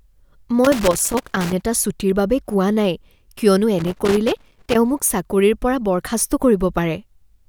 মই বচক আন এটা ছুটীৰ বাবে কোৱা নাই। কিয়নো এনে কৰিলে তেওঁ মোক চাকৰিৰ পৰা বৰ্খাস্ত কৰিব পাৰে।